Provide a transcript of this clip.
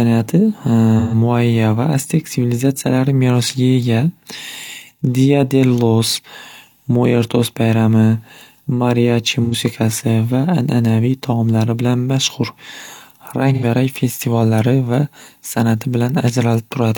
madaniyati muayya astiks svilizatsiyalar merosiga ega diadellos muertos bayrami mariachi musiqasi va an'anaviy taomlari bilan mashxur rang barang festivallari va san'ati bilan ajralib turadi.